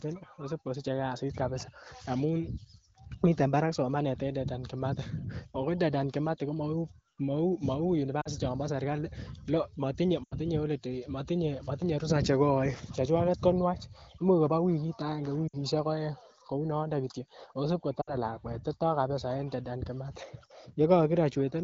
ih amun miten barak somanet en Dedan Kimathi amuun mauu University chon bo serkali matinye rusa chekaen , chechwageet ko nuach imuch koba wikit aenge anan ko wikishek aeng yekakirachueten